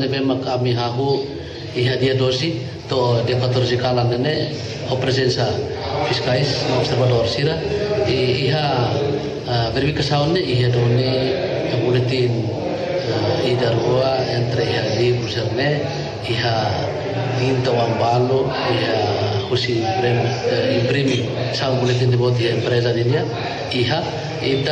memang kami hahu iha dia dosi to dekator jikalan nene o oh, presensa fiskais observador sira iha verifikasi ne iha doni buletin eh, ida darua entre iha di buserne iha iya, tinta wambalu iha così i primi siamo bulletin di voti è impresa di India, IHA, ITA